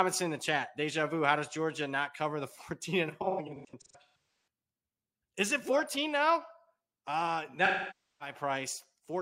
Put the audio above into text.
Robinson in the chat. Deja vu. How does Georgia not cover the 14 at home against Kentucky? Is it 14 now? Uh, that price.